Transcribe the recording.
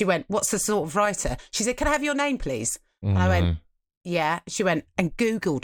went, what's the sort of writer? She said, can I have your name, please? Oh, and I went, no. yeah. She went and Googled